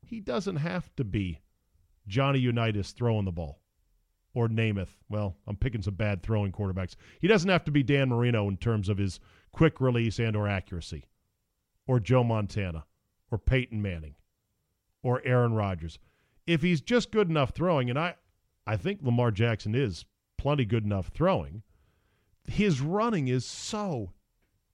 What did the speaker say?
he doesn't have to be Johnny Unitas throwing the ball or Namath. Well, I'm picking some bad throwing quarterbacks. He doesn't have to be Dan Marino in terms of his quick release and or accuracy or Joe Montana or Peyton Manning or Aaron Rodgers. If he's just good enough throwing and I I think Lamar Jackson is plenty good enough throwing, his running is so